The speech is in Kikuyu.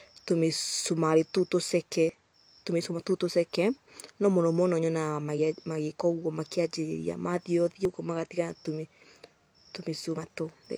tũmĩcumarĩ tũu tũceke, no mũno mũno nyonaga magĩka ũguo makĩambĩrĩria, mathia thia ũguo magatigana na kũmĩcuma tũu.